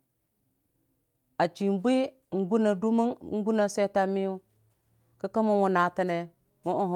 a chi bwi n'guna duməng, n'guna bwetaa miyʊ kə kəmmən wʊna təne mo